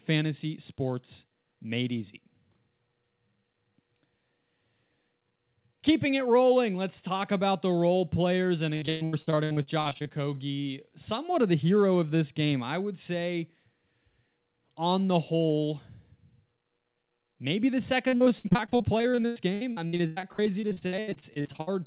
fantasy sports made easy. Keeping it rolling, let's talk about the role players. And again, we're starting with Josh Okogie, somewhat of the hero of this game. I would say, on the whole, maybe the second most impactful player in this game. I mean, is that crazy to say? It's it's hard